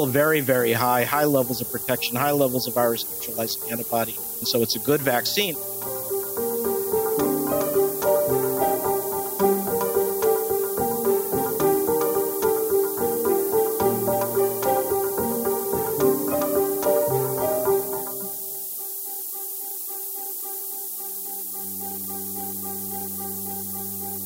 very, very high, high levels of protection, high levels of virus neutralizing antibody. And so it's a good vaccine.